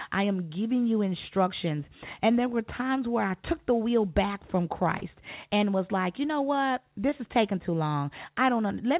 I am giving you instructions. And there were times where I took the wheel back back from Christ and was like, you know what? This is taking too long. I don't know. Let